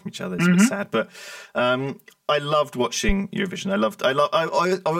from each other. It's mm-hmm. a bit mm-hmm. sad, but um, I loved watching Eurovision. I loved. I love. I, I, always